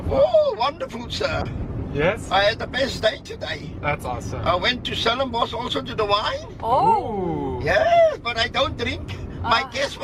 far? Oh, wonderful, sir. Yes? I had the best day today. That's awesome. I went to Salambos also to the wine. Oh. Yes, but I don't drink. My ah. guest